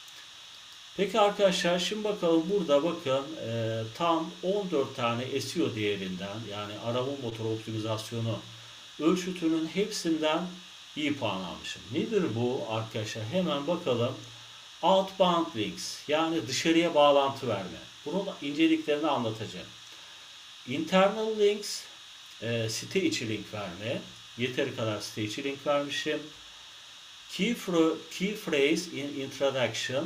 Peki arkadaşlar şimdi bakalım burada bakın e, tam 14 tane SEO değerinden yani arama motor optimizasyonu ölçütünün hepsinden iyi puan almışım. Nedir bu arkadaşlar? Hemen bakalım. Outbound links yani dışarıya bağlantı verme. Bunun inceliklerini anlatacağım. Internal links e, site içi link verme. Yeteri kadar site içi link vermişim. Key, key phrase in introduction